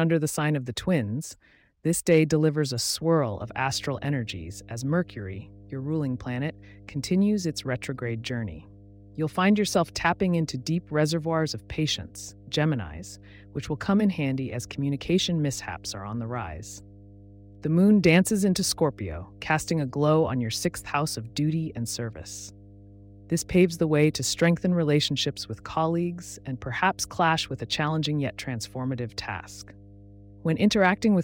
under the sign of the twins, this day delivers a swirl of astral energies as Mercury, your ruling planet, continues its retrograde journey. You'll find yourself tapping into deep reservoirs of patience, Geminis, which will come in handy as communication mishaps are on the rise. The moon dances into Scorpio, casting a glow on your sixth house of duty and service. This paves the way to strengthen relationships with colleagues and perhaps clash with a challenging yet transformative task. When interacting with